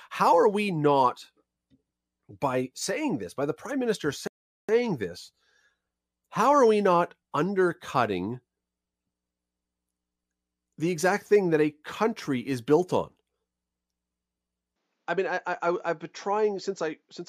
How are we not, by saying this, by the prime minister saying this, how are we not undercutting the exact thing that a country is built on? I mean, I, I I've been trying since I since